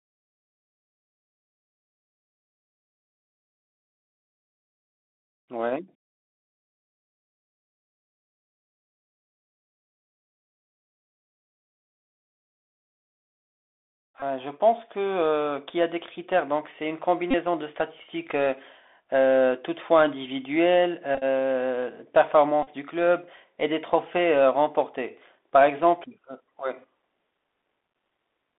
Ouais. Euh, je pense que euh, qu'il y a des critères. Donc, c'est une combinaison de statistiques, euh, euh, toutefois individuelles, euh, performance du club et des trophées euh, remportés. Par exemple, euh, ouais.